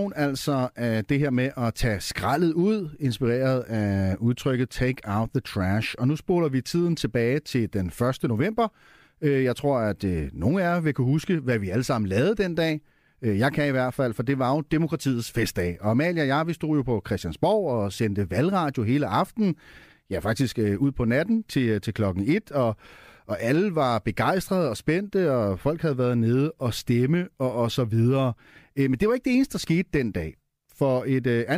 altså er det her med at tage skraldet ud, inspireret af udtrykket Take Out the Trash. Og nu spoler vi tiden tilbage til den 1. november. Øh, jeg tror, at øh, nogle af jer vil kunne huske, hvad vi alle sammen lavede den dag. Øh, jeg kan i hvert fald, for det var jo demokratiets festdag. Og Amalia og jeg, vi stod jo på Christiansborg og sendte valgradio hele aften. Ja, faktisk ud på natten til, til klokken 1, og og alle var begejstrede og spændte, og folk havde været nede og stemme og, og så videre. Øh, men det var ikke det eneste, der skete den dag. For et øh, andet